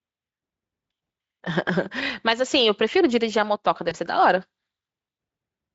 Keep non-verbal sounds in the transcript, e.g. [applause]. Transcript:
[laughs] Mas assim, eu prefiro dirigir a motoca, deve ser da hora.